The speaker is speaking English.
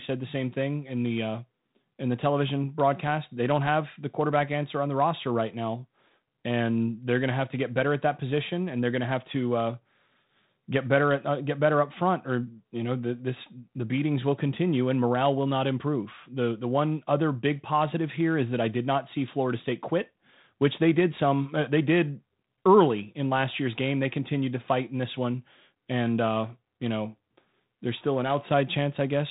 said the same thing in the uh, in the television broadcast. They don't have the quarterback answer on the roster right now, and they're going to have to get better at that position, and they're going to have to uh, get better at uh, get better up front, or you know the, this the beatings will continue and morale will not improve. the The one other big positive here is that I did not see Florida State quit, which they did some uh, they did early in last year's game. They continued to fight in this one, and uh, you know there's still an outside chance, I guess,